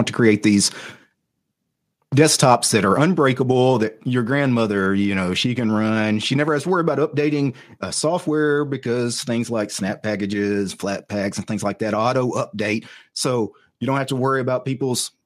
to create these desktops that are unbreakable that your grandmother you know she can run she never has to worry about updating uh, software because things like snap packages flat packs and things like that auto update so you don't have to worry about people's